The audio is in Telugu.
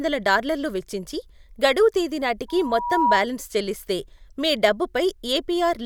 డాలర్లు వెచ్చించి, గడువు తేదీనాటికి మొత్తం బ్యాలెన్స్ చెల్లిస్తే, మీ డబ్బుపై ఏపిఆర్